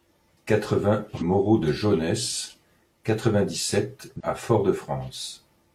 quatre-vingts Moreau de Jonnès, quatre-vingt-dix-sept, à Fort-de-France